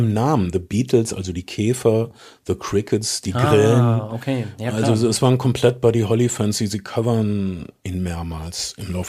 Namen, The Beatles, also die Käfer, The Crickets, die ah, Grillen. Ah, okay. Ja, also es waren komplett Buddy Holly Fans, die sie covern ihn mehrmals im Laufe